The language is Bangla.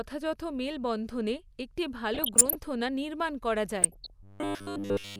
যথাযথ মেলবন্ধনে, একটি ভালো গ্রন্থণা নির্মাণ করা যায় প্রসূন যোশী।